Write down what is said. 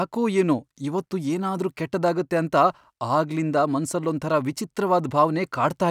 ಯಾಕೋ ಏನೋ ಇವತ್ತು ಏನಾದ್ರೂ ಕೆಟ್ಟದಾಗತ್ತೆ ಅಂತ ಆಗ್ಲಿಂದ ಮನ್ಸಲ್ಲೊಂಥರ ವಿಚಿತ್ರವಾದ್ ಭಾವ್ನೆ ಕಾಡ್ತಾ